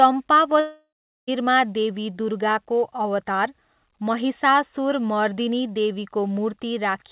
चम्पावती मन्दिरमा देवी दुर्गाको अवतार महिषासुरमर्दिनी देवीको मूर्ति